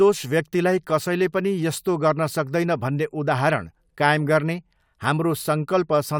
व्यक्तिलाई कसैले पनि यस्तो गर्न सक्दैन भन्ने उदाहरण कायम गर्ने हाम्रो सङ्कल्प